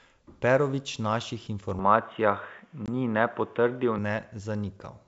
Perovič naših informacijah ni ne potrdil ne zanikal.